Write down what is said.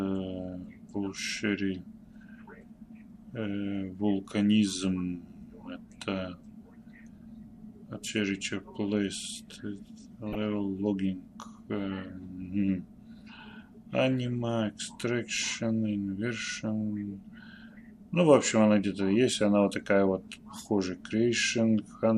э, пушери, э, вулканизм. Это a cherry chip placed level logging uh, anima extraction inversion ну в общем она где-то есть она вот такая вот похожая creation